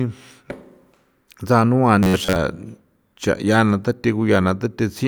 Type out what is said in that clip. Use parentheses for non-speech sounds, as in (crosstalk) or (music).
(noise) nda nua nixra cha nyaa na thja thje thin